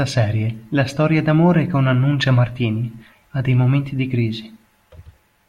serie la storia d'amore con Annuccia Martini ha dei momenti di crisi.